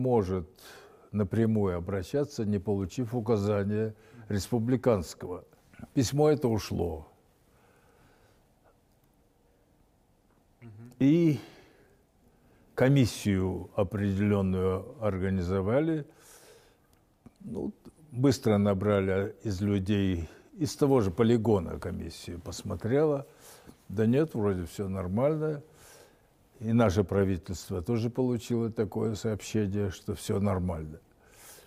может напрямую обращаться, не получив указания республиканского. Письмо это ушло. И комиссию определенную организовали. Ну, быстро набрали из людей, из того же полигона комиссию посмотрела – да нет, вроде все нормально. И наше правительство тоже получило такое сообщение, что все нормально.